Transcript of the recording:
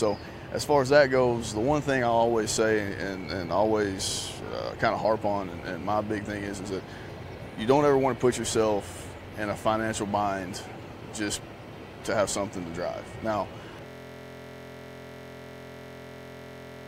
So as far as that goes, the one thing I always say and, and always uh, kind of harp on, and, and, my big thing is, is that you don't ever want to put yourself in a financial bind just to have something to drive. Now,